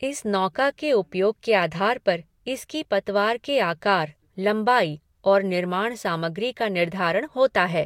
इस नौका के उपयोग के आधार पर इसकी पतवार के आकार, लंबाई और निर्माण सामग्री का निर्धारण होता है।